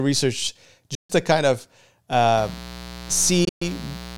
of research just to kind of uh, see